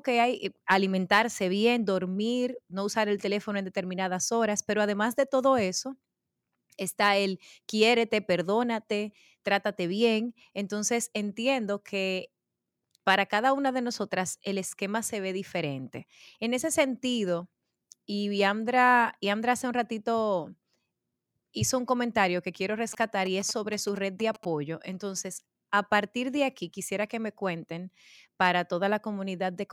que hay eh, alimentarse bien, dormir, no usar el teléfono en determinadas horas, pero además de todo eso, está el quiérete, perdónate, trátate bien. Entonces entiendo que para cada una de nosotras el esquema se ve diferente. En ese sentido, y Yandra, Yandra hace un ratito hizo un comentario que quiero rescatar y es sobre su red de apoyo. Entonces, a partir de aquí, quisiera que me cuenten para toda la comunidad de